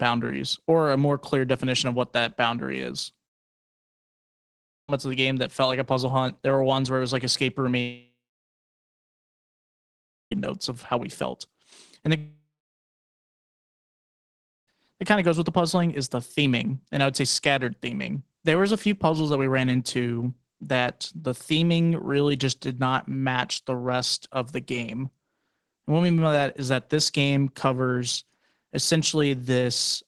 boundaries or a more clear definition of what that boundary is elements of the game that felt like a puzzle hunt. There were ones where it was like escape roomy. good notes of how we felt. And then it kind of goes with the puzzling is the theming, and I would say scattered theming. There was a few puzzles that we ran into that the theming really just did not match the rest of the game. And what we mean by that is that this game covers essentially this